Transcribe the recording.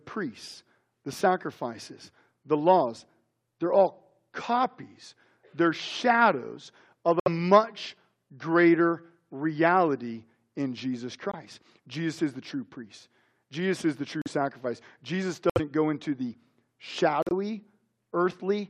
priests, the sacrifices, the laws, they're all copies, they're shadows of a much greater reality in Jesus Christ. Jesus is the true priest. Jesus is the true sacrifice. Jesus doesn't go into the shadowy, earthly